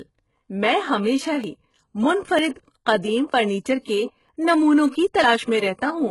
میں ہمیشہ ہی منفرد قدیم فرنیچر کے نمونوں کی تلاش میں رہتا ہوں۔